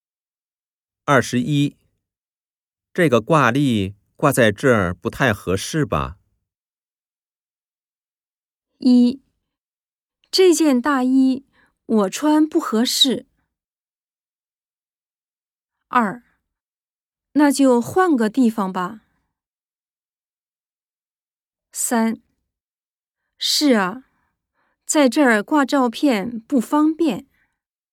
二十一，这个挂历挂在这儿不太合适吧？一，这件大衣我穿不合适。二，那就换个地方吧。三，是啊，在这儿挂照片不方便。